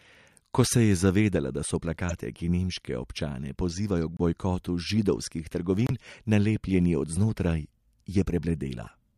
Ko se je zavedela, da so plakati, ki nemške občane pozivajo k bojkotu židovskih trgovin, nalepljeni od znotraj, je prebledela.